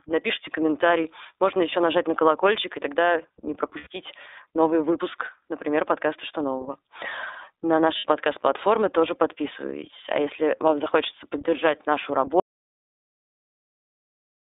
напишите комментарий. Можно еще нажать на колокольчик, и тогда не пропустить новый выпуск, например, подкаста «Что нового». На наши подкаст-платформы тоже подписывайтесь. А если вам захочется поддержать нашу работу